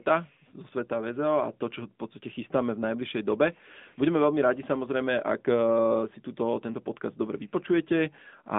zo sveta VZO a to, čo v podstate chystáme v najbližšej dobe. Budeme veľmi radi samozrejme, ak e, si túto, tento podcast dobre vypočujete a